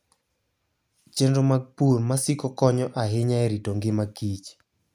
Chenro mag pur ma siko konyo ahinya e rito ngima kich